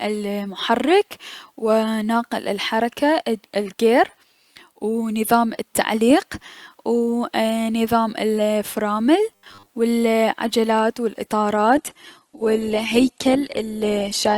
ايي- المحرك، و ناقل الحركة الكير و نظام التعليق و ايي- نظام الفرامل و عجلات الأطارات و الفرامل و هيكل الشاسية